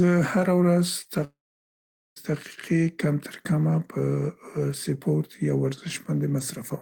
زه هره ورځ دقیقې کم تر کمه په سپورت یا ورزش باندې مصرفوم.